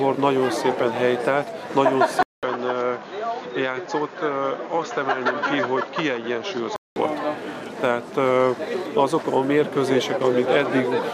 nagyon szépen helytált, nagyon szépen játszott. Azt emelném ki, hogy kiegyensúlyozott volt. Tehát azok a mérkőzések, amit eddig